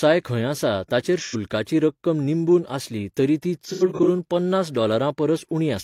खंय आसा ताचेर शुल्काची रक्कम निंबून आसली तरी ती चड करून पन्नास डॉलरां परस उणी